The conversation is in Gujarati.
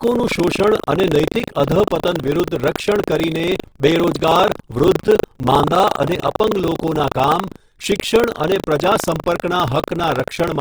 શોષણ અને નૈતિક અધઃપતન વિરુદ્ધ રક્ષણ કરીને બેરોજગાર, વૃધ્ધ ,માંદા અને અપંગ લોકોના કામ શિક્ષણ અને પ્રજા સંપર્કના હક્કના રક્ષણ